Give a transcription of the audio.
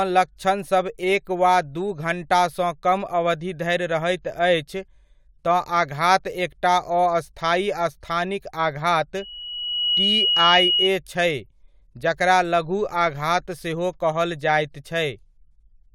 लक्षणसभ एक वा दू घण्टासँ कम अवधि धरि रहैत अछि, तँ आघात एकटा अस्थायी स्थानिक आघात, टी.आइ.ए. छै जकरा लघु आघात सेहो कहल जाइत छै।